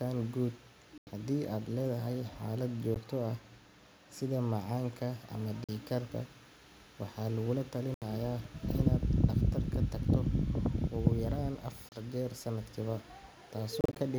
guud. Haddii aad leedahay xaalad joogto ah sida macaanka ama dhiigkarka, waxaa lagugula talinayaa inaad dhakhtarka tagto ugu yaraan afar jeer sanadkiiba, taasoo ka